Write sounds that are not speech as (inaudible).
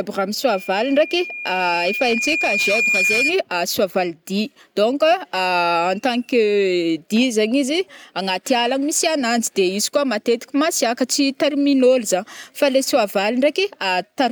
zèbre amingny soavaly ndraiky (hesitation) efa haintsika zèbre zegny soavaly di donc (hesitation) en tant que dia zegny izy agnaty ala misy agnanjy, de izy koa matetika masiaka tsy tarimign'ôlo za (hesitation) fa le soavaly ndraiky (hesitation)